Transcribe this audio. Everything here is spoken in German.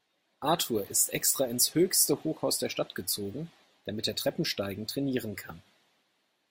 Arthur ist extra ins höchste Hochhaus der Stadt gezogen, damit er Treppensteigen trainieren kann.